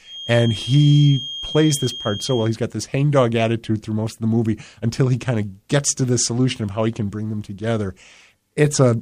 and he plays this part so well. He's got this hangdog attitude through most of the movie until he kind of gets to the solution of how he can bring them together it's a